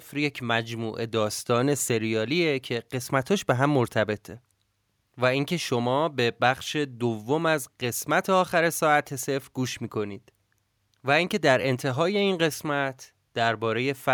یک مجموعه داستان سریالیه که قسمتش به هم مرتبطه و اینکه شما به بخش دوم از قسمت آخر ساعت صفر گوش میکنید و اینکه در انتهای این قسمت درباره